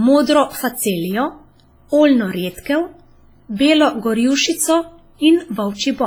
modro facelijo, oljno redkev, belo gorjušico in volčji